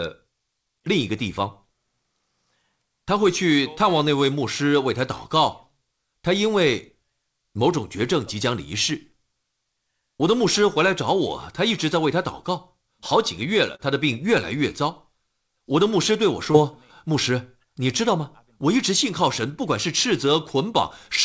的另一个地方，他会去探望那位牧师，为他祷告。他因为某种绝症即将离世。我的牧师回来找我，他一直在为他祷告，好几个月了，他的病越来越糟。我的牧师对我说：“牧师，你知道吗？我一直信靠神，不管是斥责、捆绑、释